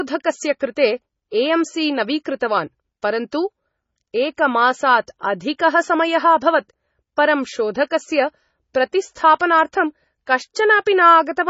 जलशोधकस्य कृते ए.एम्.सी. नवीकृतवान्, परन्तु एकमासात् अधिकः समयः अभवत् परं शोधकस्य प्रतिस्थापनार्थं कश्चन अपि न आगतवान्।